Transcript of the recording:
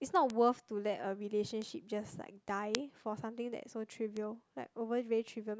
it's not worth to let a relationship just like die for something that's so trivial like over very trivial